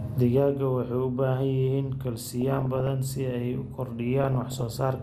Digaagga waxay u baahan yihiin kalsiyum badan si ay u kordhiyaan wax soo saarka